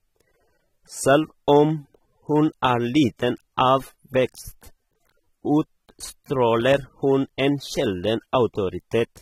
Selv om hun er liten av vekst, utstråler hun en sjelden autoritet.